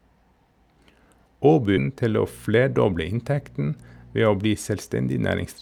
Aaby til å flerdoble inntekten ved å bli selvstendig